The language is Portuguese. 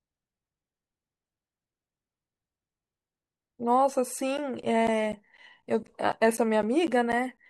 Nossa, sim, é, eu- a- essa minha amiga, né?